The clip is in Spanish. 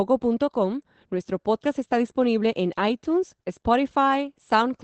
lasdeldesahogo.com. Nuestro podcast está disponible en iTunes, Spotify, SoundCloud,